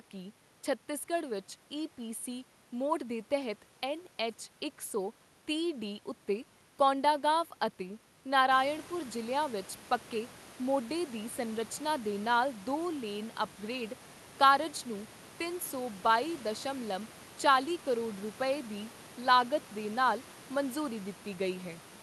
ਕਿ ਛੱਤੀਸਗੜ੍ਹ ਵਿੱਚ E P C mode ਦੇ ਤਹਿਤ ਐੱਨ ਐੱਚ ਇਕ ਸੌ ਤੀਹ ਡੀ ਉੱਤੇ ਕੋਂਡਾਗਾਂਵ ਅਤੇ ਨਾਰਾਇਣਪੁਰ ਜ਼ਿਲ੍ਹਿਆਂ ਵਿੱਚ ਪੱਕੇ ਮੋਢੇ ਦੀ ਸੰਰਚਨਾ ਦੇ ਨਾਲ ਦੋ ਲੇਨ ਅੱਪਗਰੇਡ ਕਾਰਜ ਨੂੰ ਤਿੰਨ ਸੌ ਬਾਈ ਦਸ਼ਮਲਵ ਚਾਲ਼ੀ ਕਰੋੜ ਰੁਪਏ, ਦੀ ਲਾਗਤ ਦੇ ਨਾਲ ਮੰਜ਼ੂਰੀ ਦਿੱਤੀ ਗਈ ਹੈ।